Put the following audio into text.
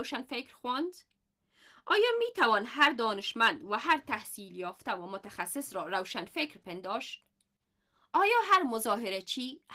روشن فکر خواند؟ آیا می توان هر دانشمند و هر تحصیل یافته و متخصص را روشن فکر پنداشت؟ آیا هر مظاهره چی،